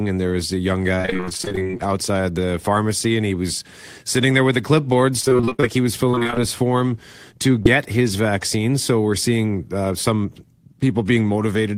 and there was a young guy who was sitting outside the pharmacy, and he was sitting there with a clipboard, so it looked like he was filling out his form to get his vaccine. So we're seeing uh, some people being motivated